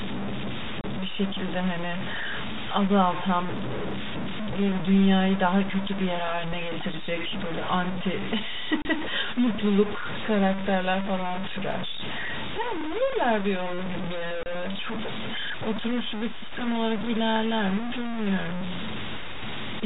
bir şekilde hani azaltan dünyayı daha kötü bir yer haline getirecek böyle anti Mutluluk, karakterler falan türer. Yani bulurlar bir yolunu gibi geliyor bana. Çok oturmuş bir sistem olarak ilerler mi bilmiyorum.